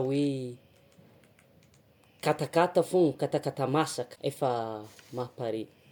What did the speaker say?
hoe: katakata fao; katakata masaka efa ma- paré.